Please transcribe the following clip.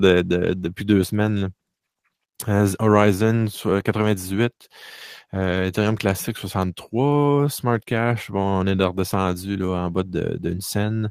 depuis deux semaines. Horizon 98, euh, euh, Ethereum Classic 63, Smart Cash, bon, on est redescendu en bas d'une scène,